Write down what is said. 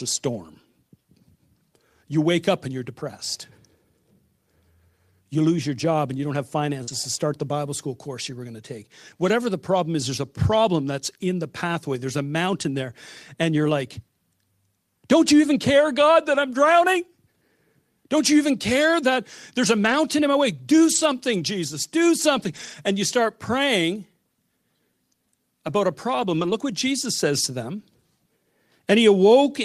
a storm. You wake up and you're depressed you lose your job and you don't have finances to start the Bible school course you were going to take. Whatever the problem is, there's a problem that's in the pathway. There's a mountain there, and you're like, Don't you even care, God, that I'm drowning? Don't you even care that there's a mountain in my way? Do something, Jesus, do something. And you start praying about a problem. And look what Jesus says to them. And he awoke